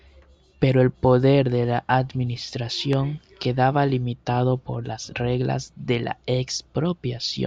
Pero el poder de la administración quedaba limitado por las reglas de la expropiación.